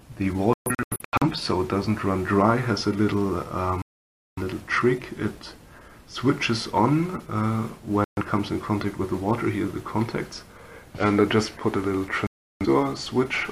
the water pump, so it doesn't run dry, has a little um, little trick. It switches on uh, when it comes in contact with the water. Here are the contacts, and I just put a little transistor switch